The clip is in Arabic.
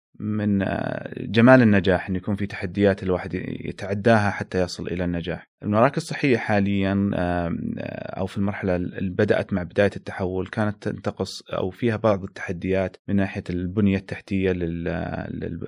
من آه، جمال النجاح انه يكون في تحديات الواحد يتعداها حتى يصل الى النجاح. المراكز الصحيه حاليا آه، او في المرحله اللي بدات مع بدايه التحول كانت تنتقص او فيها بعض التحديات من ناحيه البنيه التحتيه